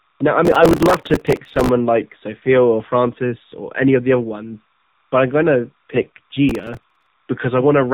Now, I mean, I would love to pick someone like Sophia or Francis or any of the other ones, but I'm going to pick Gia because I want to